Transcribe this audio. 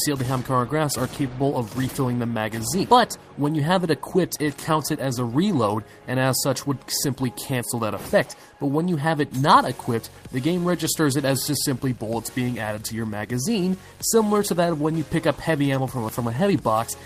Sealed Ahamkara Grasps are capable of refilling the magazine. But when you have it equipped, it counts it as a reload, and as such would simply cancel that effect. But when you have it not equipped, the game registers it as just simply bullets being added to your magazine, similar to that of when you pick up heavy ammo from a, from a heavy box